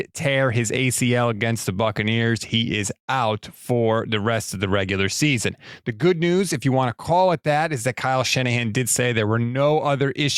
tear his ACL against the Buccaneers. He is out for the rest of the regular season. The good news, if you want to call it that, is that Kyle Shanahan did say there were no other issues